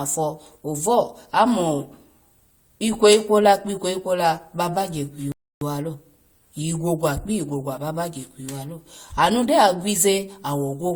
afo ovu amo ikweyi kwola kpi ikweyi kwola abagya kwiwa lo, iyi gwo gwa kpi iyi gwo gwa bagya kpiwa lo, anu gyo ya kwize owo